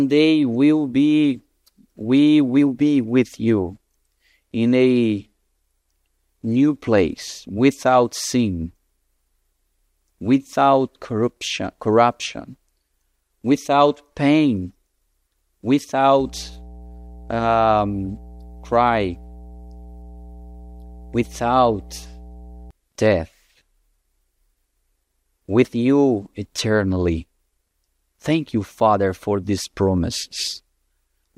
day we'll be we will be with you in a new place without sin without corruption, corruption without pain, without um, cry, without death, with you eternally. Thank you, Father, for these promises.